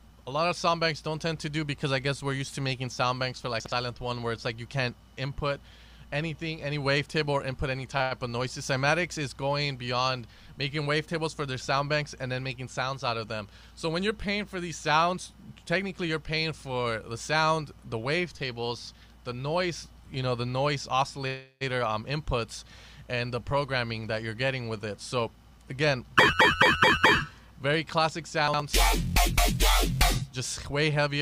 a lot of sound banks don't tend to do because I guess we're used to making sound banks for like Sylenth1 where it's like you can't input anything, any wavetable or input any type of noises. Cymatics is going beyond making wavetables for their sound banks and then making sounds out of them. So when you're paying for these sounds, technically you're paying for the sound, the wavetables, the noise, you know, the noise oscillator um, inputs and the programming that you're getting with it. So again, very classic sounds. Just way heavier,